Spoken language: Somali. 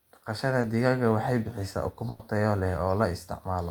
Dhaqashada digaaga waxay bixisaa ukumo tayo leh oo la isticmaalo.